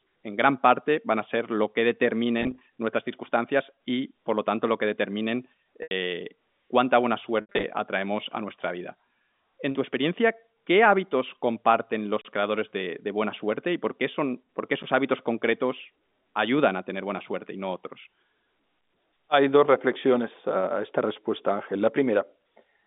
en gran parte van a ser lo que determinen nuestras circunstancias y, por lo tanto, lo que determinen eh, cuánta buena suerte atraemos a nuestra vida. En tu experiencia, ¿qué hábitos comparten los creadores de, buena suerte y qué, por qué esos hábitos concretos ayudan a tener buena suerte y no otros? Hay dos reflexiones a esta respuesta, Ángel. La primera,